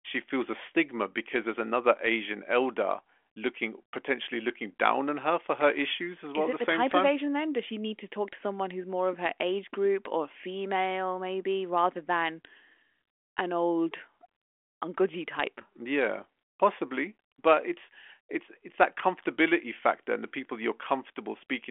She feels a stigma because there's another Asian elder looking potentially looking down on her for her issues as well. Is it the, the type time? of Asian then? Does she need to talk to someone who's more of her age group or female, maybe, rather than an old G type? Yeah, possibly. But it's it's it's that comfortability factor and the people you're comfortable speaking